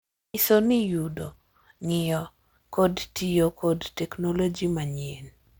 Nyiso ni yudo, ng’iyo, kod tiyo kod teknoloji manyien.